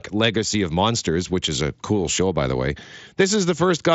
Legacy of Monsters, which is a cool show, by the way. This is the first